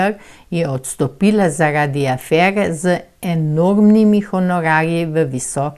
je odstopila zaradi afere z enormnimi honorarji v visokem